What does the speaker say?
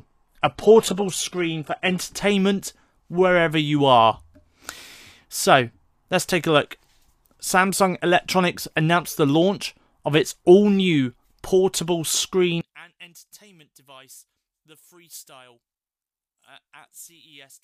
a portable screen for entertainment wherever you are. So, let's take a look. Samsung Electronics announced the launch of its all new portable screen and entertainment device, the Freestyle. Uh, at CES